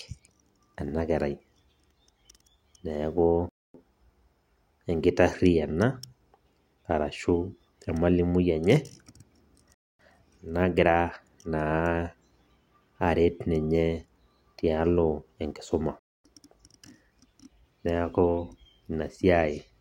enakerai. Neeku enkitarri ena, arashu emalimui enye, nagira naa aret ninye tialo enkisuma. Neeku inasiai